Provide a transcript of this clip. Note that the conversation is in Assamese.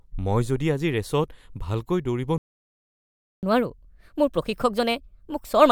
মই যদি আজি ৰে'চত ভালকৈ দৌৰিব নোৱাৰোঁ, মোৰ প্ৰশিক্ষকজনে মোক চৰ